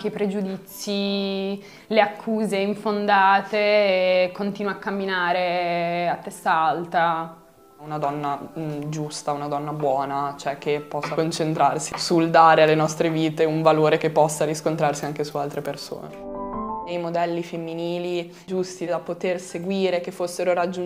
i pregiudizi, le accuse infondate e continua a camminare a testa alta una donna mm, giusta, una donna buona, cioè che possa concentrarsi sul dare alle nostre vite un valore che possa riscontrarsi anche su altre persone nei modelli femminili giusti da poter seguire, che fossero